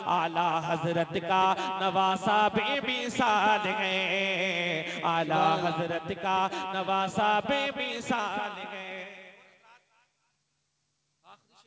आला हजरत का नवासा बे मिसाल है आला हजरत का नवासा बे मिसाल है